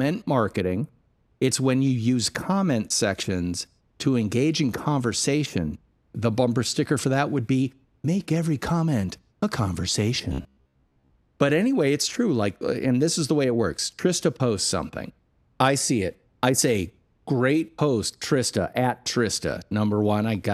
marketing. It's when you use comment sections to engage in conversation. The bumper sticker for that would be make every comment a conversation. But anyway, it's true. Like, uh, and this is the way it works Trista posts something. I see it. I say, great post, Trista, at Trista. Number one, I got